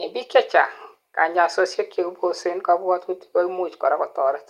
en biik chechang, kanyaisosiek chekibosen kabwotutik koimuch korak kotoret